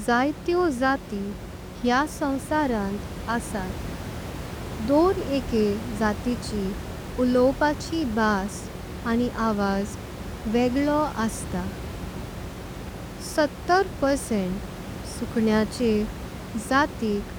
जात्यो जाती ह्या संसारांत अस्तात दर। एके जातिची उलवपाची भास आणी आवाज वेगळो। असता सत्तर परसेंट सुकण्याचे जातिक